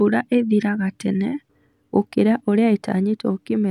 Mbura ĩthiraga tene gũkĩra ũrĩa ĩtanyĩtwo